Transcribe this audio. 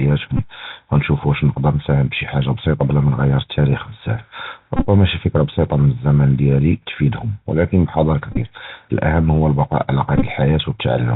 בְּעַצְּיַּאתְהוּם, גַאנְשּוּף אִש נִקְדַר נִסְהַם בְּשִי חַאגָה בְּסִיטַה בְּלָא מַנְגַ'ר אִל-תַּארִיךּ בְּזַאפ, רֻבַּּמָא שִי פִכְּרַה בְּסִיטַה מִן אַל-זַּמַּן דִיַּלִי תִּפִידְהוּם, וְלָקִין אִל-חַדַר קְבִּיר, הַמּוּהִּם הִי אִל-בַּקַּאא עַלַהָא קִיד דִיַּל